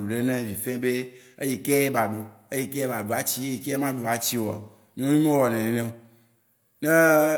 ɖe ne vifɛ be eyikeye baɖu, eyikeye baɖu atsi, eyikeye maɖu atsio aa, míawo mí me wɔ nɛ neneoo. Ne